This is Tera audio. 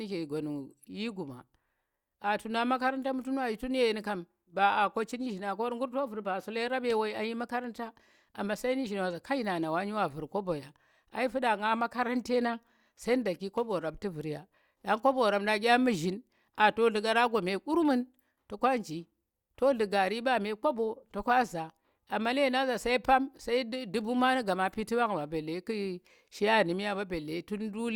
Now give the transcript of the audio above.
nu̱ke gwanu yi goma a tu̱na makaranta mu tuna yi tu̱n ye yen ɗam ba a kochi nu̱zhinang kor ta vu̱r ba sule rap ye woi a yi makaranta amma sai nu̱zhin wa zu̱za kai nana wani wa vu̱r kobo ya ai fuɗa nga makaranta sai nu daki kobo rap tu̱ vu̱r ya, yang kobo rap ndu̱nang ɗya mu̱zhin a to nllu̱, karago me gurmun to ka njii to nllu̱ gari ɓa me koba ta ka zaa. amma ledang za sai pam sai, du̱bu̱ ma nu̱ gama piti mɓangɓa belle tnu nduk